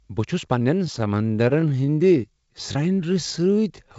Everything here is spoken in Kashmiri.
بہٕ چھٗس پننین سمندرن ہنٛدِ سنیر سۭتۍ